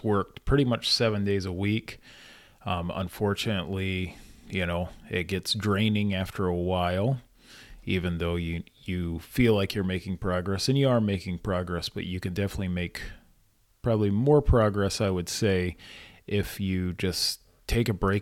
worked pretty much seven days a week. Um, unfortunately, you know, it gets draining after a while, even though you you feel like you're making progress and you are making progress, but you can definitely make probably more progress, I would say, if you just take a break